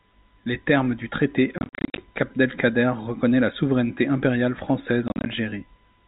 Les termes du traité impliquent qu'Abdelkader reconnait la souveraineté impériale française en Algérie.